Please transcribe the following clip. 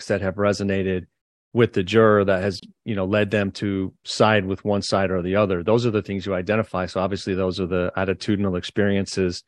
that have resonated with the juror that has you know led them to side with one side or the other those are the things you identify so obviously those are the attitudinal experiences